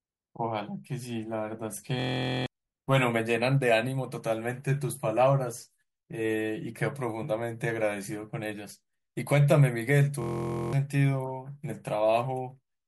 Ojalá que sí, la verdad es que Bueno, me llenan de ánimo totalmente tus palabras eh, y quedo profundamente agradecido con ellas. Y cuéntame, Miguel, ¿tú sentido en el trabajo?